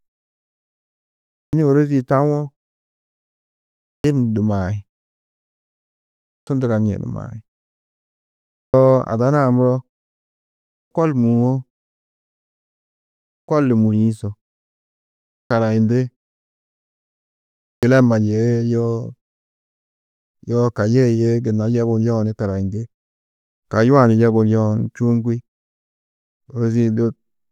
ôwonni ôrozi-ĩ tawo ni du maĩ, yunu su nduganîe ni maĩ, yoo ada nuã muro lokol mûwo, lokol ni mûĩ su, du karayindi, du gilama yêe yoo kayê yêe gunna yebuũ yeũ ni karayindi, kayuã ni yebuũ ni čûuŋgi, du.